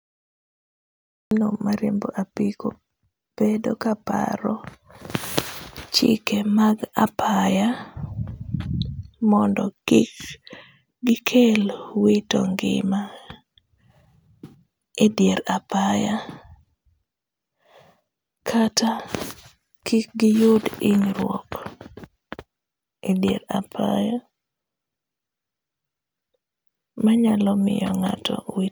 jalno mariembo apiko bedo ka paro chike mag apaya, mondo kik gikel wito ngima e dier apaya, kata kik giyud hinyruok e dier apaya manyalo miyo ngáto wit